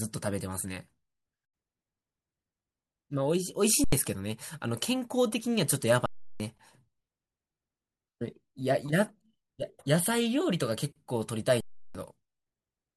ずっと食べてますね。まあ、美味し、美味しいですけどね。あの、健康的にはちょっとやばね。や、や、や、野菜料理とか結構取りたいど、